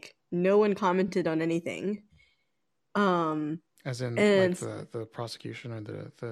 no one commented on anything. Um, as in like the the prosecution or the the